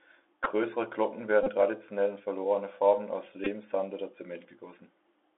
Größere Glocken werden traditionell in verlorene Formen aus Lehm, Sand oder Zement gegossen.